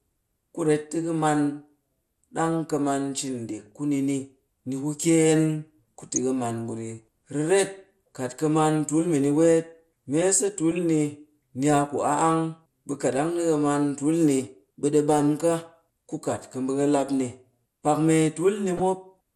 ku ret ti ka man, dang ka man cin ɗik kuni ni, ni ku kyeen ku ti ka man nguni riret. Kat ka man tul mini weet. Mee se tul ni, ni a ku ɨ'ank. Ɓe kat ɗang ni ka man tul ni, ɓe ɗi ɓam ka ku kat ka mbaa ka lap ni. Pak mee tul ni mop